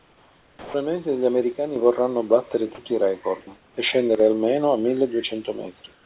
Naturalmente gli americani vorranno battere tutti i record e scendere almeno a milleduecento metri.